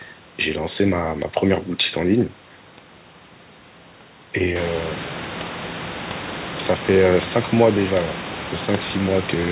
j'ai lancé ma, ma première boutique en ligne. Et euh, ça fait euh, cinq mois déjà, là. Ça fait cinq, six mois que,